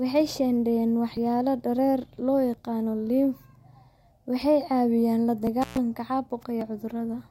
Waxay shaandheeyaan walxaha dareere loo yaqaanno lymph waxayna caawiyaan la dagaalanka caabuqa iyo cudurrada.